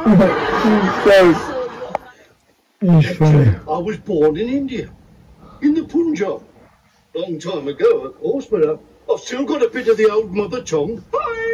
so, he's funny. I was born in India, in the Punjab. Long time ago, of course, but uh, I've still got a bit of the old mother tongue.